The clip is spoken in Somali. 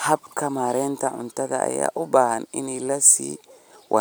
Habka maareynta cuntada ayaa u baahan in la sii